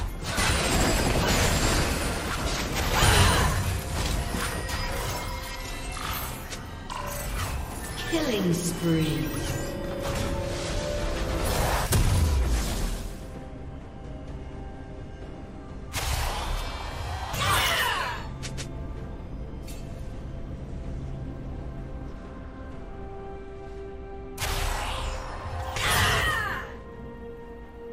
Killing spree.